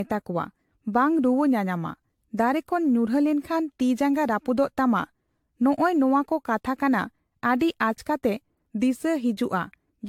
ᱢᱮᱛᱟ ᱠᱚᱣᱟ ᱵᱟᱝ ᱨᱩᱣᱟᱹ ᱧᱟᱧᱟᱢᱟ, ᱫᱟᱨᱮ ᱠᱷᱚᱱ ᱧᱩᱨᱦᱟᱹ ᱞᱮᱱᱠᱷᱟᱱ ᱛᱤ ᱡᱟᱝᱜᱟ ᱨᱟᱹᱯᱩᱫᱚᱜ ᱛᱟᱢᱟ ᱱᱚᱜ ᱼᱚ ᱱᱚᱣᱟ ᱠᱚ ᱠᱟᱛᱷᱟ ᱠᱟᱱᱟ ᱟᱹᱰᱤ ᱟᱪᱠᱟᱛᱮ ᱫᱤᱥᱟᱹ ᱦᱤᱡᱩᱜᱼᱟ